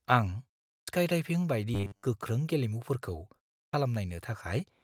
आं स्काइडाइभिं बायदि गोख्रों गेलेमुफोरखौ खालामनायनो थाखाय